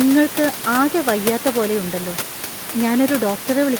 നിങ്ങൾക്ക് ആകെ വയ്യാത്ത പോലെയുണ്ടല്ലോ. ഞാൻ ഒരു ഡോക്ടറെ